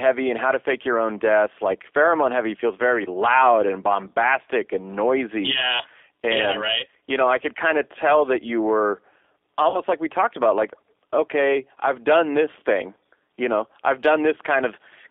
Heavy and How to Fake Your Own Death, like Pheromone Heavy feels very loud and bombastic and noisy. Yeah. And, yeah, right. You know, I could kind of tell that you were almost like we talked about, like, okay, I've done this thing. You know, I've done this kind of